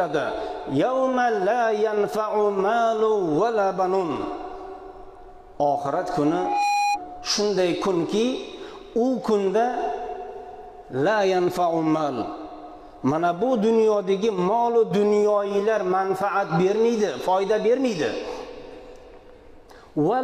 aytadi oxirat kuni shunday kunki u kunda la yanfau mal mana bu dunyodagi molu dunyoyilar manfaat bermaydi foyda bermaydi vala